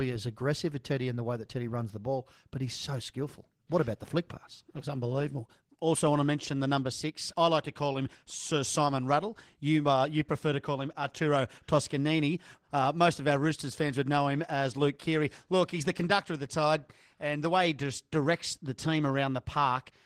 as aggressive as Teddy in the way that Teddy runs the ball, but he's so skillful. What about the flick pass? It was unbelievable. Also, want to mention the number six. I like to call him Sir Simon Rattle. You uh, you prefer to call him Arturo Toscanini. Uh, most of our Roosters fans would know him as Luke Keary. Look, he's the conductor of the tide, and the way he just directs the team around the park.